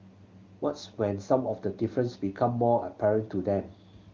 what's when some of the difference become more apparent to them